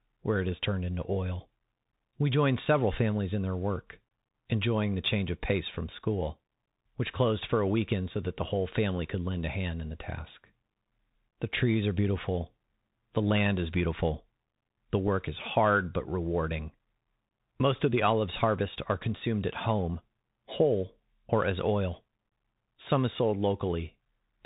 where it is turned into oil. We joined several families in their work, enjoying the change of pace from school, which closed for a weekend so that the whole family could lend a hand in the task. The trees are beautiful. The land is beautiful. The work is hard but rewarding. Most of the olive's harvest are consumed at home, whole or as oil. Some is sold locally,